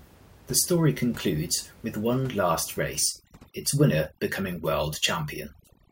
The story concludes with one last race, its winner becoming world champion.